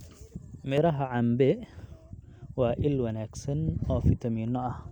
Miraha cambe waa il wanaagsan oo fiitamiinno ah.